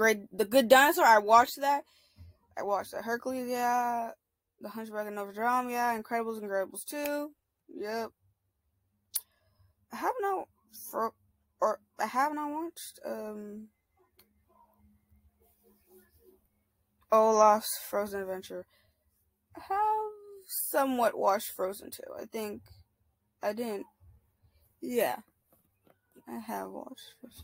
great, the good dinosaur. I watched that. I watched the Hercules, yeah. The Hunchback of Notre Dame, yeah. Incredibles and Incredibles two, yep. I have not for or I have not watched um Olaf's Frozen Adventure. I have somewhat watched Frozen too. I think I didn't. Yeah, I have watched Frozen